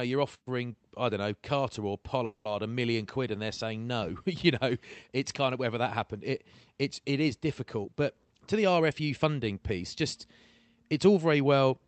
you're offering I don't know Carter or Pollard a million quid, and they're saying no. you know it's kind of whether that happened. It it's it is difficult. But to the RFU funding piece, just it's all very well.